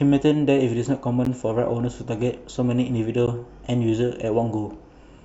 maintained that IT is not common for rights owners to target so many individual end users at one go